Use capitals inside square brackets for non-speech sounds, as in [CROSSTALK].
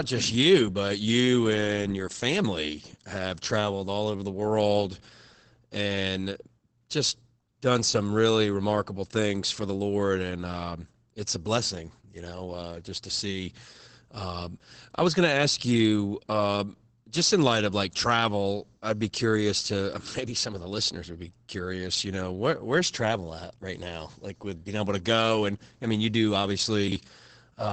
just you, but you and your family have traveled all over the world and just done some really remarkable things for the Lord. And um, it's a blessing, you know, uh, just to see. Um, I was going to ask you, um, just in light of like travel, I'd be curious to [LAUGHS] maybe some of the listeners would be curious, you know, where, where's travel at right now? Like with being able to go, and I mean, you do obviously